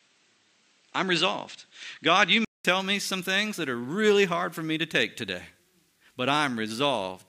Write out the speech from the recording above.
I'm resolved. God, you may tell me some things that are really hard for me to take today, but I'm resolved.